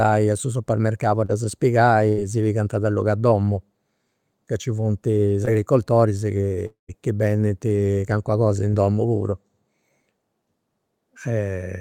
andai a su supermercau a ddas pigai, si pigant da logu 'e domu e nci funt is agricoltoris chi bendint calincuna cosa in domu puru.